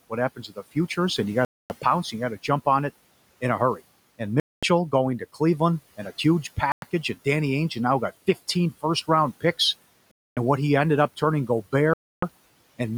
What happens to the futures? And you got to pounce. You got to jump on it in a hurry and Mitchell going to Cleveland and a huge package, and Danny Ainge and now got 15 first round picks, and what he ended up turning Gobert and